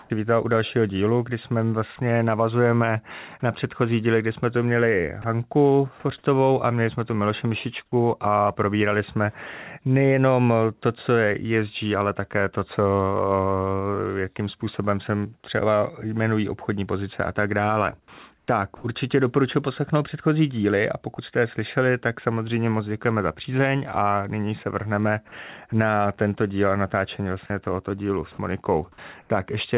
přivítal u dalšího dílu, kdy jsme vlastně navazujeme na předchozí díly, kdy jsme tu měli Hanku Forstovou a měli jsme tu Miloše Mišičku a probírali jsme nejenom to, co je ESG, ale také to, co, eh, jakým způsobem se třeba jmenují obchodní pozice a tak dále. Tak, určitě doporučuji poslechnout předchozí díly a pokud jste je slyšeli, tak samozřejmě moc děkujeme za přízeň a nyní se vrhneme vrhneme na tento díl a natáčení vlastně tohoto dílu s Monikou. Tak ještě